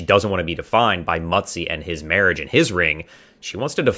doesn't want to be defined by Muttsy and his marriage and his ring she wants to